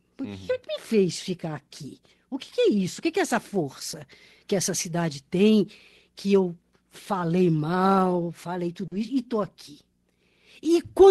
o que, uhum. que me fez ficar aqui? O que, que é isso? O que, que é essa força que essa cidade tem? Que eu falei mal, falei tudo isso e estou aqui. E